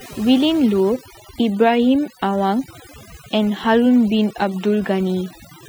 Willin Low Ibrahim Awang and Harun Bin Abdul Ghani